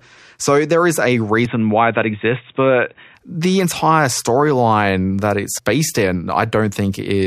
So there is a reason why that exists, but the entire storyline that it's based in, I don't think